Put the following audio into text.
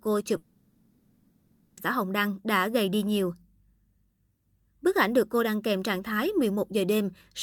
cô chụp xã Hồng Đăng đã gầy đi nhiều. Bức ảnh được cô đăng kèm trạng thái 11 giờ đêm,